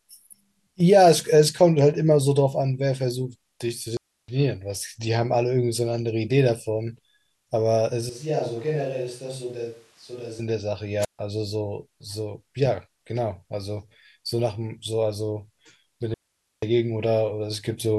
ja, es, es kommt halt immer so drauf an, wer versucht, dich zu disziplinieren. Was, die haben alle irgendwie so eine andere Idee davon. Aber es ist, ja, so generell ist das so der, so der Sinn der Sache, ja. Also so, so, ja, genau. Also so nach dem, so, also mit dem dagegen oder, oder es gibt so,